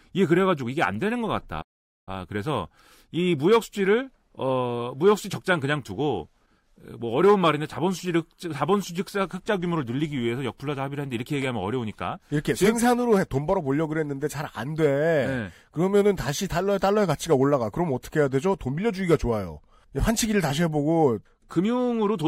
이게 그래가지고 이게 안 되는 것 같다. 그래서 이 무역 수지를 어 무역 수지 적장 그냥 두고 뭐 어려운 말인데 자본 수지를 자본 수직 지 흑자 규모를 늘리기 위해서 역플라자 합의를 했는데 이렇게 얘기하면 어려우니까 이렇게 즉, 생산으로 돈 벌어 보려고 그랬는데 잘 안 돼. 네. 그러면은 다시 달러에 달러의 가치가 올라가. 그럼 어떻게 해야 되죠? 돈 빌려주기가 좋아요. 환치기를 다시 해보고 금융으로